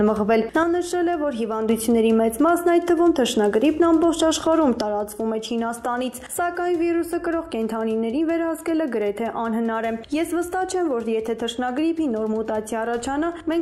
մղվել։ Նա նշել է, որ հիվանդությունների մեծ մասն այդ թվում թռչնագրիպն ամբողջ աշխարհում տարածվում է Չինաստանից սակայն վիրուսը կրող կենդանիներին վերահսկելը գրեթե անհնար է։ Ես վստահ չեմ, որ եթե թռչնագրիպի նոր մուտացիա առաջանա, մենք